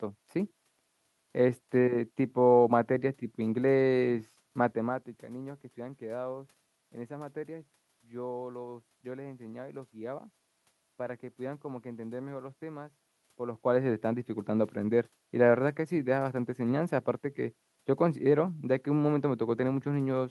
¿sí? Este tipo materias tipo inglés, matemática, niños que estuvieran quedados en esas materias, yo los, yo les enseñaba y los guiaba para que puedan como que entender mejor los temas por los cuales se le están dificultando aprender. Y la verdad que sí, deja bastante enseñanza, aparte que yo considero, ya que un momento me tocó tener muchos niños